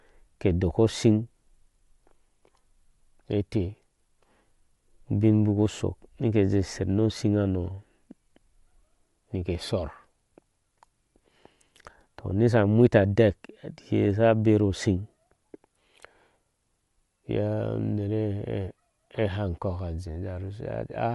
ke dok oshɛng etɛ ubin buku shɔk nike jɛ sher noshing hano ŋikɛ shɔr tɔ nisha ŋwita yeaa unereh hankɔɔr ajehja rusi ati aa